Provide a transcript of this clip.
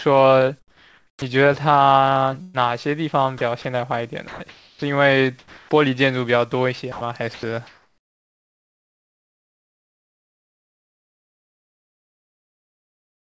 说，你觉得它哪些地方比较现代化一点呢？是因为玻璃建筑比较多一些吗？还是